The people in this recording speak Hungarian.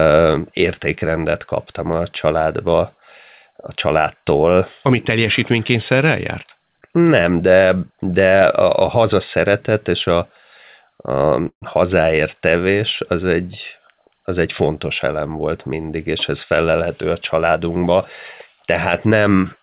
értékrendet kaptam a családba a családtól. Ami teljesítménykényszerrel járt? Nem, de, de a, a haza szeretet és a, a hazáért tevés az egy, az egy fontos elem volt mindig, és ez felelhető a családunkba. Tehát nem,